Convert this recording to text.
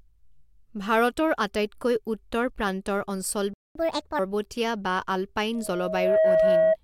ভাৰতৰ আটাইতকৈ উত্তৰ প্ৰান্তৰ অঞ্চলবোৰ এক পৰ্বতীয়া বা আলপাইন জলবায়ুৰ অধীন৷